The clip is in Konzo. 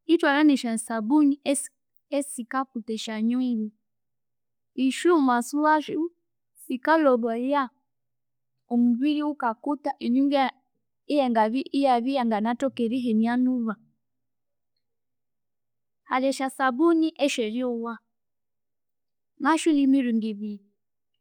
ithwabya nesyasabuni esi- esikakutha esyanyungu isyu omuwasuwasyu sikalhobaya omubiri nwukakutha enyungu eyangabya yabyayanganathoka erihenia lhuba halhi esyasabuni esyerowa nasyu nimiringu ebiri